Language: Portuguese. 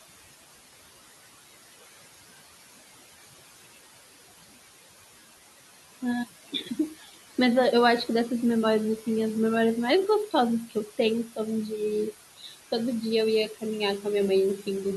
Mas eh, eu acho que dessas memórias, assim, as memórias mais gostosas que eu tenho são de todo dia eu ia caminhar com a minha mãe no fim do